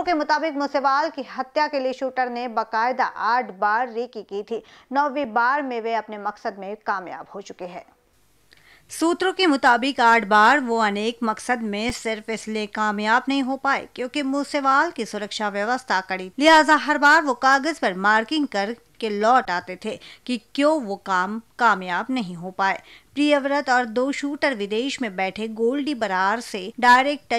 के मुताबिक मूसेवाल की हत्या के लिए शूटर ने बकायदा आठ बार रेकी की थी नौवीं बार में वे अपने मकसद में कामयाब हो चुके हैं सूत्रों के मुताबिक आठ बार वो अनेक मकसद में सिर्फ इसलिए कामयाब नहीं हो पाए क्योंकि मूसेवाल की सुरक्षा व्यवस्था कड़ी लिहाजा हर बार वो कागज पर मार्किंग कर के लौट आते थे कि क्यों वो काम कामयाब नहीं हो पाए प्रियव्रत और दो शूटर विदेश में बैठे गोल्डी बरार से डायरेक्ट